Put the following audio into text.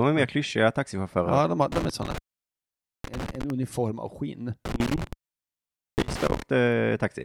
är mer klyschiga taxichaufförer. Ja, de, har, uniform av skinn. åkte taxi,